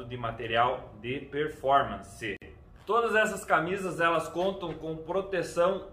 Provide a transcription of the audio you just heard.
de material de performance. Todas essas camisas elas contam com proteção